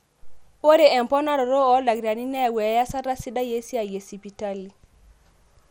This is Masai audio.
Ore emponari oldakitarini neyau eyasata sidai esiai esipitali